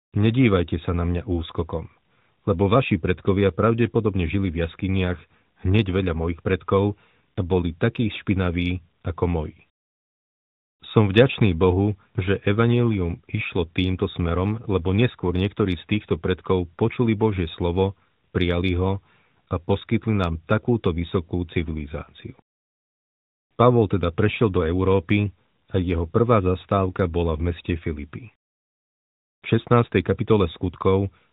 Nedívajte sa na mňa úskokom, lebo vaši predkovia pravdepodobne žili v jaskyniach hneď veľa mojich predkov a boli takí špinaví, ako moji. Som vďačný Bohu, že evanílium išlo týmto smerom, lebo neskôr niektorí z týchto predkov počuli Božie slovo, prijali ho a poskytli nám takúto vysokú civilizáciu. Pavol teda prešiel do Európy a jeho prvá zastávka bola v meste Filipy. V 16. kapitole skutkov